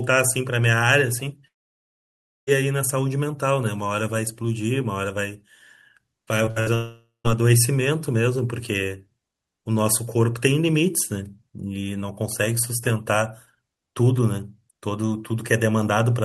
voltar assim para minha área, assim, aí na saúde mental, né? Uma hora vai explodir, uma hora vai, vai ocasionar adoecimento mesmo, porque o nosso corpo tem limites, né? E não consegue sustentar tudo, né? Todo, tudo que é demandado para